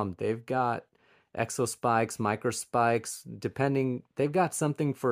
They've got exospikes, microspikes, depending, they've got something for